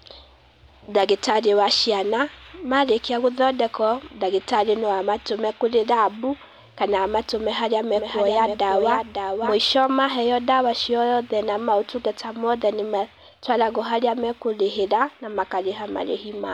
ndagĩtarĩ wa ciana. Marĩkia gũthondekwo ndagĩtarĩ no amatũme kũrĩ rabũ kana amatũme harĩa makuoya ndawa, mwico maheo ndawa ciothe na mautugatha mothe nĩ matwaragwo harĩa makũrĩhĩra makarĩha marĩhi